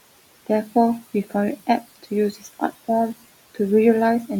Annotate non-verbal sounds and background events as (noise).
(noise) therefore we found IT apt to use this art form to visualise and